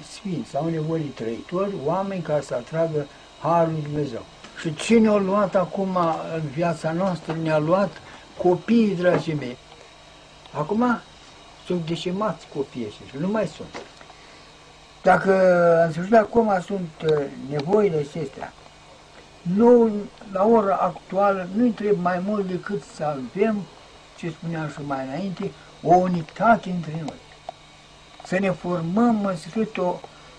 sfinți, au nevoie de trăitori, oameni care să atragă Harul lui Dumnezeu. Și cine a luat acum uh, în viața noastră? Ne-a luat copiii, dragii mei. Acum sunt decimați copiii ăștia nu mai sunt. Dacă în sfârșit acum sunt uh, nevoile acestea, nu, la ora actuală nu trebuie mai mult decât să avem ce spuneam și mai înainte, o unitate între noi. Să ne formăm, în sfârșit, o,